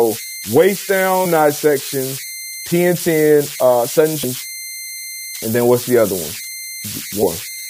waist downs, alumni section, PN10, uh, sudden change, and then what's the other one? One more.